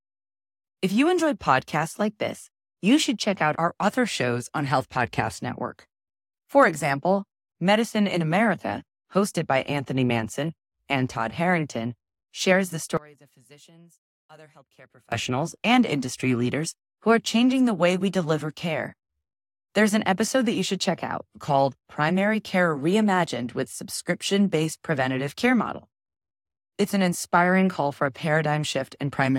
If you enjoyed podcasts like this, you should check out our other shows on Health Podcast Network. For example, Medicine in America, hosted by Anthony Manson and Todd Harrington, shares the stories of physicians, other healthcare professionals, and industry leaders who are changing the way we deliver care. There's an episode that you should check out called Primary Care Reimagined with Subscription Based Preventative Care Model. It's an inspiring call for a paradigm shift in primary